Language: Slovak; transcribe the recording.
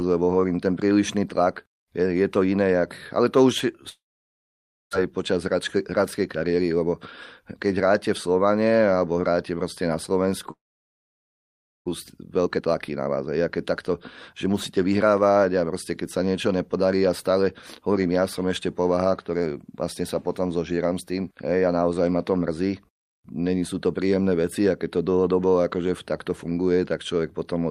lebo hovorím, ten prílišný tlak je, je to iné, jak, ale to už aj počas hračke, kariéry, lebo keď hráte v Slovane alebo hráte proste na Slovensku, veľké tlaky na vás. Ja keď takto, že musíte vyhrávať a proste keď sa niečo nepodarí a ja stále hovorím, ja som ešte povaha, ktoré vlastne sa potom zožíram s tým. Ja naozaj ma to mrzí není sú to príjemné veci a keď to dlhodobo akože takto funguje, tak človek potom